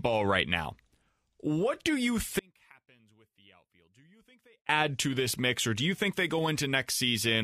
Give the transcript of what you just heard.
ball right now, what do you think add to this mix, or do you think they go into next season